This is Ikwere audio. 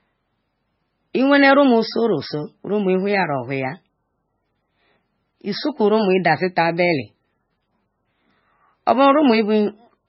oboro nul weru owhwere isoku rumuyin dasitabali obo roi rumyin